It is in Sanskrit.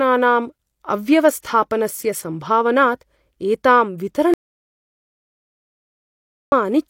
अव्यवस्थापनस्य सम्भावनात् एतां वितरणसेवाम् अनिच्छा